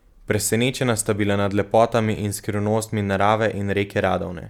Presenečena sta bila nad lepotami in skrivnostmi narave in reke Radovne.